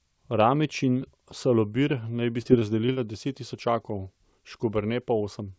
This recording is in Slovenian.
Ramić in Salobir naj bi si razdelila deset tisočakov, Škoberne pa osem.